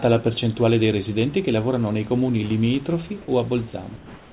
la percentuale dei residenti che lavorano nei comuni limitrofi o a Bolzano.